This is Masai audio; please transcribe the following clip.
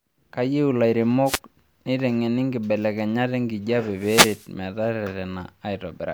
Keyieu lairemok neitengeni nkibelekenyat enkijape pee eret meteretana aitobiraki